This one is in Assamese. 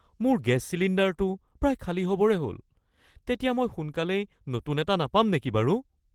মোৰ গেছ চিলিণ্ডাৰটো প্ৰায় খালী হ'বৰে হ'ল। তেতিয়া মই সোনকালেই নতুন এটা নাপাম নেকি বাৰু? (গ্ৰাহক)